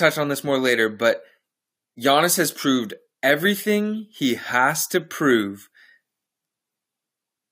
touch on this more later, but Giannis has proved everything he has to prove